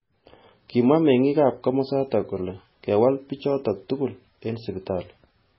Kimwa mengik ab kimosatak kole kewal bichotok. tugul eng sipitali.